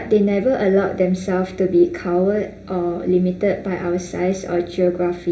they never allowed themselves to be cowed or limited by our size or geography